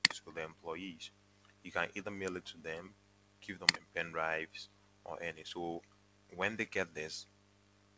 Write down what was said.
to the employees you can either mail it to them give them in pen drives or any so when they get this